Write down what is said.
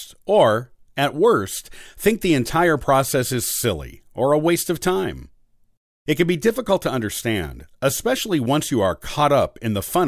or, at worst, think the entire process is silly or a waste of time. It can be difficult to understand, especially once you are caught up in the fun